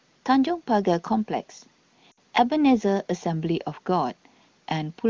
Tanjong Pagar Complex Ebenezer Assembly of God and